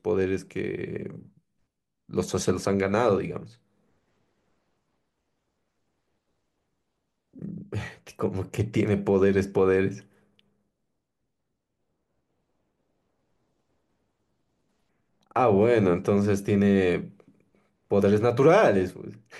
poderes que los, se los han ganado, digamos. Como que tiene poderes, poderes. Ah, bueno, entonces tiene poderes naturales, pues.